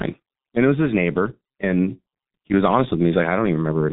And it was his neighbor. And he was honest with me. He's like, I don't even remember her